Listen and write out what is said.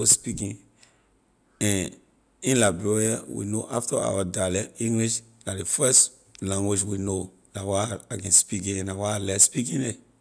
speaking and in liberia here we know after our dialect english la ley first language we know la why I can speak it and la why I like speaking it.